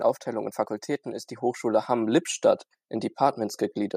Aufteilung in Fakultäten ist die Hochschule Hamm-Lippstadt in Departments gegliedert.